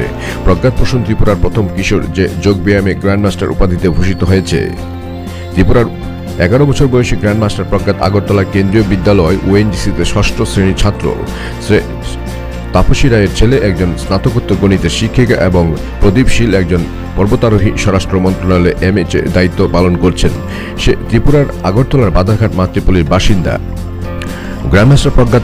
প্রজ্ঞাত প্রসূন ত্রিপুরার প্রথম কিশোর যে যোগব্যায়ামে গ্র্যান্ডমাস্টার উপাধিতে ভূষিত হয়েছে ত্রিপুরার এগারো বছর বয়সী গ্র্যান্ডমাস্টার প্রজ্ঞাত আগরতলা কেন্দ্রীয় বিদ্যালয় ওএনডিসিতে ষষ্ঠ শ্রেণীর ছাত্র তাপসী রায়ের ছেলে একজন স্নাতকোত্তর গণিতের শিক্ষিকা এবং প্রদীপশীল একজন পর্বতারোহী স্বরাষ্ট্র মন্ত্রণালয়ে এম দায়িত্ব পালন করছেন সে ত্রিপুরার আগরতলার বাধাঘাট মাতৃপুলির বাসিন্দা গ্র্যান্ডমাস্টার প্রজ্ঞা